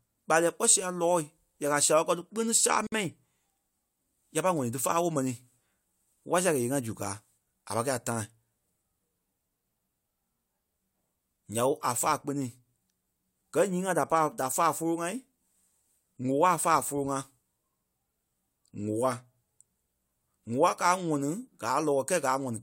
ɓa lɛ́ɛ kpɔ́ sia lɔɔ̂i ya kɛ̀ a sia woo kɛ́ nuu kpini sâmai ya pâi ŋ̀ɔnii ti faa woo mɛni. Watch sii a kɛ̀ íyee zu kaa a pai kɛi a time. Nya ɓe a faa kpini. Gɛ nyii ŋai da pai da fâa fólo ŋa woâ a fâa fólo ŋa woà. Woâ kaa a ŋɔni gaa lɔɔ̂i kɛɛ gaa a ŋɔni